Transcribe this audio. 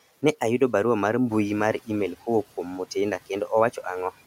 ne ayudo barua mar mbui mar email kowuok kuom Mutinda kendo owacho ang'o